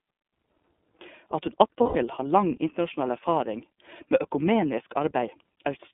At hun attpåtil har lang internasjonal erfaring med økumenisk arbeid er et